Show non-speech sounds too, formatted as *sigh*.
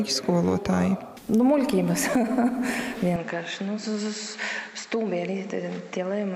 skolotāji. Nu, muļķības *laughs* vienkārši. Nu, Stūmīgi tie lēmumi.